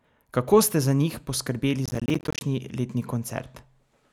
Kako ste za njih poskrbeli za letošnji letni koncert?